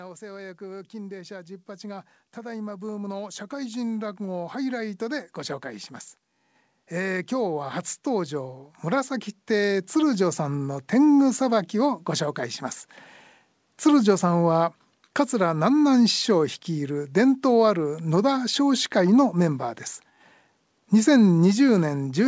なお世話役金霊社十八がただいまブームの社会人落語をハイライトでご紹介します。えー、今日は初登場紫亭鶴女さんの天狗さばきをご紹介します。鶴女さんは桂南南師匠率いる伝統ある野田少子会のメンバーです。2020年12